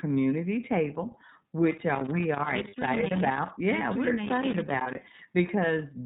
community table which uh, we are History excited making. about. Yeah, History we're making. excited about it because